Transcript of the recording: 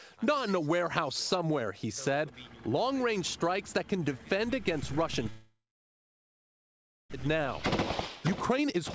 not in a warehouse somewhere, he said. Long range strikes that can defend against Russian now. Ukraine is